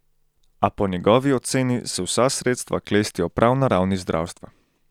A po njegovi oceni se vsa sredstva klestijo prav na ravni zdravstva.